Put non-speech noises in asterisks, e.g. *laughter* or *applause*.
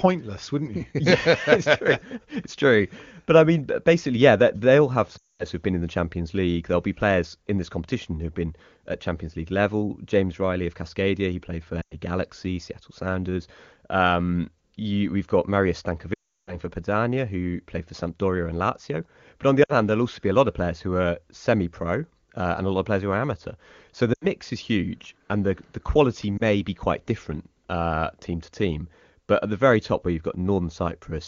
pointless, wouldn't you? *laughs* yeah, it's true. It's true. But I mean, basically, yeah, they'll have some who've been in the Champions League. There'll be players in this competition who've been at Champions League level. James Riley of Cascadia, he played for Galaxy, Seattle Sounders. Um, you, we've got Marius Stankevičius for Padania, who played for Sampdoria and Lazio. But on the hand, there'll also be a lot of players who are semi-pro uh, and a lot of players who are amateur. So the mix is huge, and the the quality may be quite different uh, team to team. But at the very top, where you've got Northern Cyprus,